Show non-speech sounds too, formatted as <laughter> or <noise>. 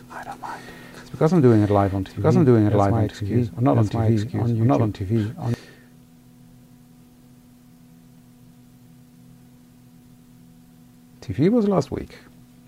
I don't mind. <laughs> it's because I'm doing it live on TV. That's my excuse. Or oh, not on TV, on YouTube. <laughs> TV was last week.